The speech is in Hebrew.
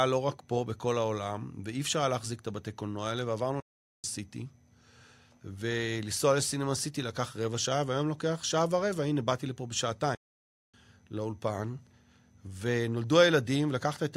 לא רק פה, בכל העולם, ואי אפשר היה להחזיק את הבתי קולנוע האלה, ועברנו סיטי. ולנסוע לסינמה סיטי לקח רבע שעה, והיום לוקח שעה ורבע, הנה, באתי לפה בשעתיים, לאולפן. ונולדו הילדים, לקחת את